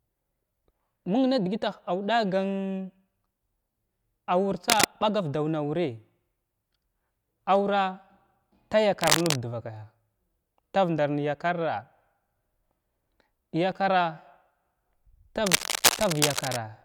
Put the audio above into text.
məng na dəgəttah aw ɗagan awurtsa ɓagar daw na wuri awrah thyakar nuda dvakay tar nɗar yakar ya yakara tar tar yakara